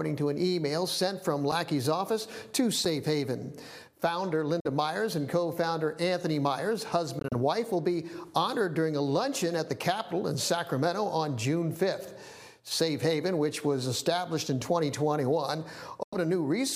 to an email sent from Lackey's office to Safe Haven. Founder Linda Myers and co-founder Anthony Myers, husband and wife, will be honored during a luncheon at the Capitol in Sacramento on June 5th. Safe Haven, which was established in 2021, opened a new resource